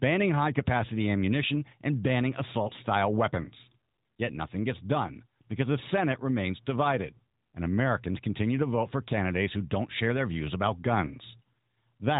banning high capacity ammunition, and banning assault style weapons. Yet nothing gets done, because the Senate remains divided, and Americans continue to vote for candidates who don't share their views about guns. That